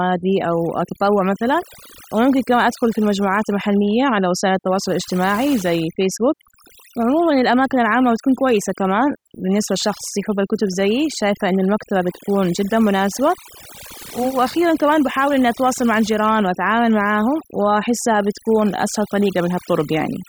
النوادي أو التطوع مثلا، وممكن كمان أدخل في المجموعات المحلية على وسائل التواصل الإجتماعي زي فيس بوك، وعموما الأماكن العامة بتكون كويسة، كمان بالنسبة لشخص يحب الكتب زيي شايفة إنه المكتبة بتكون جد ا مناسبة، وأخيرا كمان بحاول إني أتواصل مع الجيران وأتعامل معاهم وأحسها بتكون أسهل طريقة من هالطرق يعني.